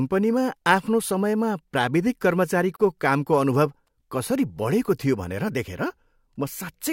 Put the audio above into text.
कम्पनीमा आफ्नो समयमा प्राविधिक कर्मचारीको कामको अनुभव कसरी बढेको थियो भनेर देखेर म साँच्चै